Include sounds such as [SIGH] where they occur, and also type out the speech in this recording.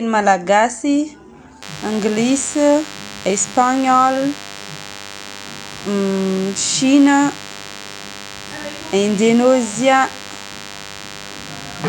malagasy, anglisy, espagnol, chine, [HESITATION] Indinôzia.